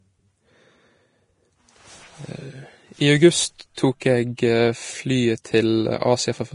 I august tok jeg flyet til Asia for